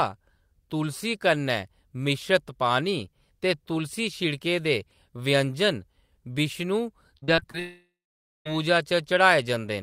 तुलसी कन्नै मिश्रत पानी, ते तुलसी छिड़के दे व्यंजन विष्णु जां पूजा च चढ़ाए जंदे